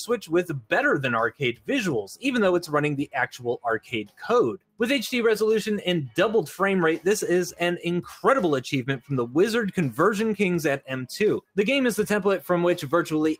Switch with better than arcade visuals, even though it's running the actual arcade code. With HD resolution and doubled frame rate, this is an incredible achievement from the Wizard Conversion Kings at M2. The game is the template from which virtually